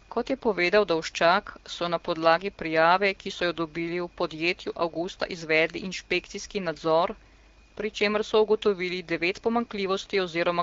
Kot je povedal Dolščak, so na podlagi prijave, ki so jo dobili, v podjetju avgusta izvedli inšpekcijski nadzor, pri čemer so ugotovili devet pomanjkljivosti oziroma